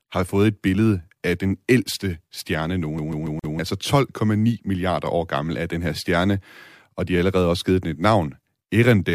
har fået et billede af den ældste stjerne nogensinde. Altså 12,9 milliarder år gammel er den her stjerne, og de har allerede også givet den et navn, Erendel